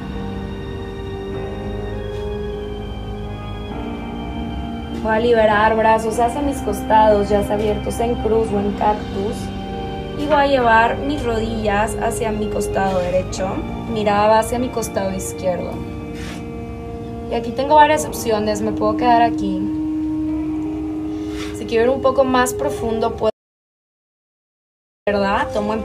Voy a liberar brazos hacia mis costados, ya abiertos en cruz o en cactus y voy a llevar mis rodillas hacia mi costado derecho, miraba hacia mi costado izquierdo. Y aquí tengo varias opciones, me puedo quedar aquí. Si quiero ir un poco más profundo, puedo izquierda, tomo